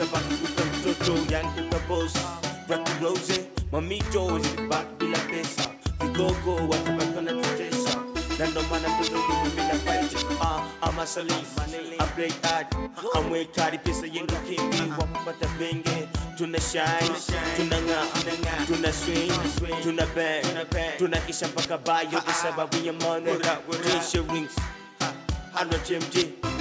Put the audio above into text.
utapata kuta mtoto yangu utaboss, brakuloze mamito zilibaki bila pesa, vigogo watapata na tutesha Now no man a prison with fight Ah, I'm a solid, I play hard I'm way kari pesa yenga kimbi Wapata benge tuna shine, tuna ng'a, tuna swing, tuna bang Tuna kisha mpaka bayo kwa sababu ya mano Tisha wings, Andra TMG,